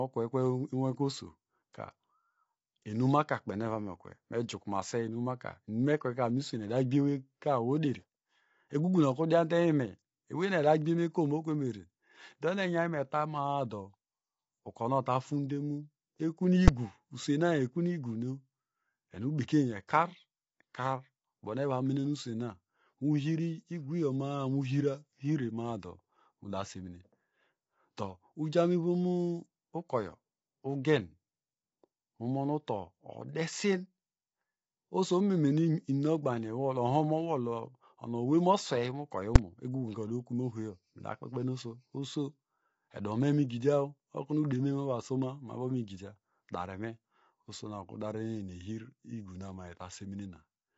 mokwekwe inwekweosoka enumaka kpeynu evamokwe mejukumase enu maka inumekweka miswene edagbie oweyka oweyoderi egungun okrudvanteminwime eweyna edata gbiemekon ekuvomerie? Ndo ohonu enyany metama ado ukona otafunde mu ekun igu usweyna ekunu igu nu enubekeny ekar ekar bonu evamenen usweyna muhir iguyoma a muhira uhirema ado muda semine do uja muvon ukoyo ugen mumonu uto odesin osomennetuokunu inumunu ogbagine iwol ohom owol onowey moswey mukoyo omo egugunka odokunme ohoyo midaykpekpen oso, oso edownome migidiya okunu udeme ovasoma megidiya udememosoma dareme osona okru dareneni ehir igunama a etasemune na